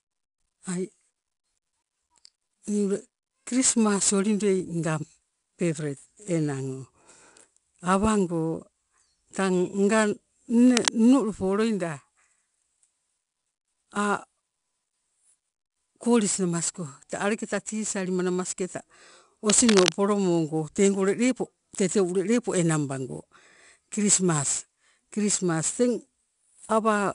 Ai nii ule krismas holidei ngang faveret enang o awango tang ngang inne inulupo loida a' kolis namasko aleketa tisia alima namasketa osino polomogo teng ule tee teu ule lepo enang bago krismas, krismas teng awa